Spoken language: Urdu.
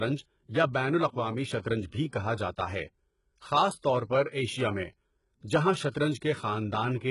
شطرنج یا بین الاقوامی شطرنج بھی کہا جاتا ہے، خاص طور پر ایشیا میں جہاں شطرنج کے خاندان کے